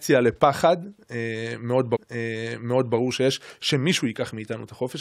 לפחד, אה, מאוד ברור שיש, שמישהו ייקח מאיתנו את החופש